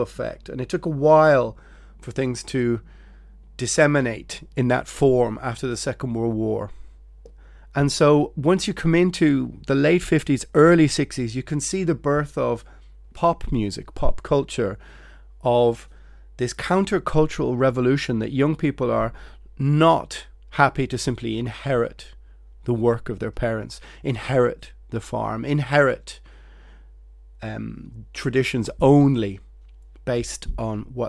effect. And it took a while for things to disseminate in that form after the Second World War. And so once you come into the late 50s, early 60s, you can see the birth of pop music, pop culture, of this countercultural revolution that young people are not happy to simply inherit the work of their parents, inherit the farm, inherit um, traditions only based on what